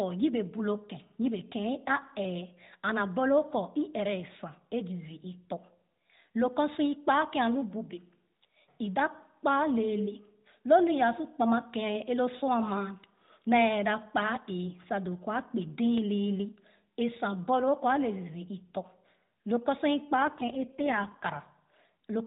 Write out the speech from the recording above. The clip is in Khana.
yebe lo ken yebe ken e’a ɛɛ and aborloo kɔ u ɛrɛ esan zii zii itɔ loo sor i kpaa ken alu bu bee o do kpaa lɛɛlew lo nu yaa su kpa ma ken alo sor ama nee da kpa ee sa doo kɔ a kpe dee lɛɛɛ esan borloo kɔ ale zii zii ɔtɔ lo kɔ sor ikpa ken teh akara lo